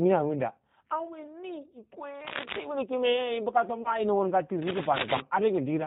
winawinɗa a wini yi kwepetə yi win yi keme bəka tombai nə wər ngə tirisiyi ngə pa nə kwng a rage diira